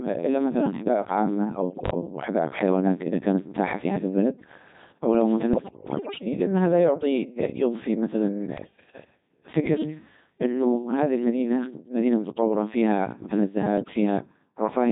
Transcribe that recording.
أ إلى مثلا حدائق عامة أو-أو حدائق حيوانات إذا كانت متاحة في هذا البلد، أو لو متنزه وطني أو شيء لأن هذا يعطي يضفي مثلا آآ فكر أنه هذه المدينة مدينة متطورة فيها متنزهات فيها رفاهية